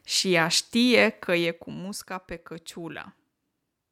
și ea știe că e cu musca pe căciulă.